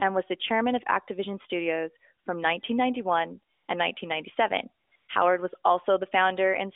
and was the chairman of Activision Studios from 1991 and 1997. Howard was also the founder and